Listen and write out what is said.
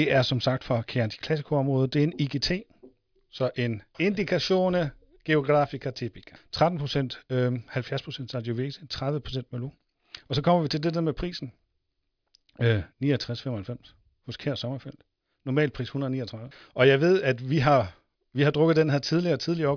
det er som sagt fra Chianti Classico-området. Det er en IGT, så en Indicatione Geografica typica. 13 procent, øh, 70 procent Sangiovese, 30 procent Malou. Og så kommer vi til det der med prisen. Øh, 69,95 hos Kær Sommerfelt. Normalt pris 139. Og jeg ved, at vi har, vi har drukket den her tidligere og tidligere